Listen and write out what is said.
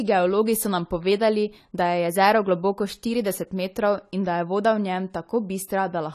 geologi so nam povedali, da je jezero globoko štirideset metrov in da je voda v njem tako bistra, da